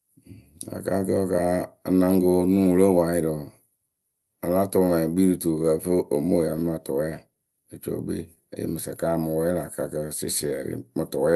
Akaakǝ kaa a naŋkǝ kǝ o nuŋ wɨ lóo poŋ ayɩrɩ wǝǝ a láa tʊʊ mɛŋwǝ e kpii rɨ tuwǝ kɨ ǝ fɨ omoyǝ amaa tʊwɛɛwǝ o co e kpii kɨ a mɨ wɛɛ lä akaakǝ sɩsiɛrɩ mɨ tʊwɛɛwǝ.